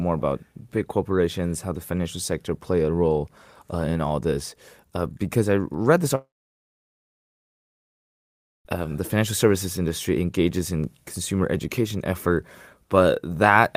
more about big corporations, how the financial sector play a role uh, in all this, uh, because I read this um, the financial services industry engages in consumer education effort, but that